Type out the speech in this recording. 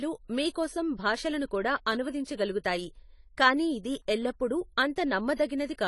మీ కోసం భాషలను కూడా అనువదించగలుగుతాయి, కానీ ఇది ఎల్లప్పుడూ అంత నమ్మదగినది